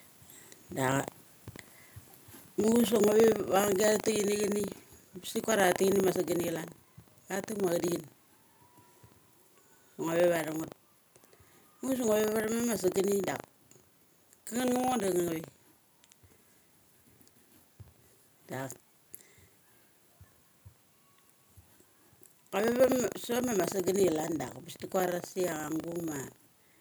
Da muchus ma ngua ve va agi atha teki ni ini. Ambes ti kua ria githa tekin ni ma sang ar ni chalan. At lek ma acha di chin. Ngua ve vathum ngeth da. Muchus da ngua ve vatham ama sagani dak ka ngeth nga mor dak nga ve. Dak kave va ma sava ma suguni chalan da bes ti kuarasia ang gung ma